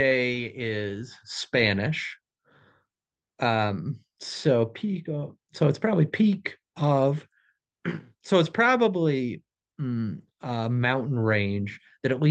day is Spanish. Um, so peak of, so it's probably peak of so it's probably mm, a mountain range that at